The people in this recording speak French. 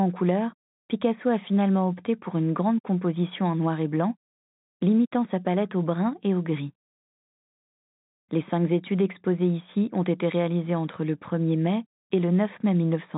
en couleur, Picasso a finalement opté pour une grande composition en noir et blanc, limitant sa palette au brun et au gris. Les cinq études exposées ici ont été réalisées entre le 1er mai et le 9 mai